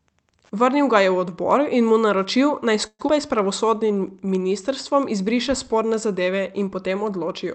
Vrnil ga je v odbor in mu naročil, naj skupaj s pravosodnim ministrstvom izbriše sporne zadeve in potem odloči o